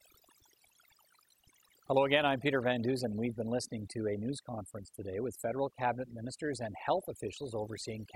Hello again, I'm Peter Van Dusen. We've been listening to a news conference today with federal cabinet ministers and health officials overseeing